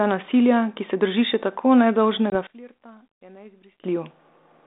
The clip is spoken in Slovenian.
nasilja, ki se drži še tako nedolžnega flirta, je neizbrisljiv.